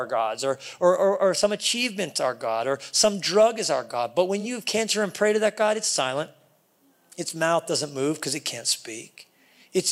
gods, or, or, or, or some achievement our God, or some drug is our God. But when you have cancer and pray to that God, it's silent. Its mouth doesn't move because it can't speak. Its